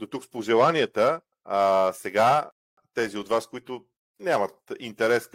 До тук с пожеланията. А, сега тези от вас, които нямат интерес